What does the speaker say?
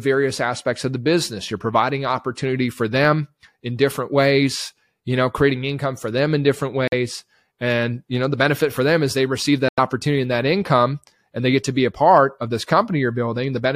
various aspects of the business. You're providing opportunity for them in different ways, you know, creating income for them in different ways. And you know, the benefit for them is they receive that opportunity and that income and they get to be a part of this company you're building. The